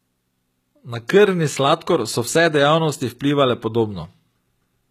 Na krvni sladkor so vse dejavnosti vplivale podobno.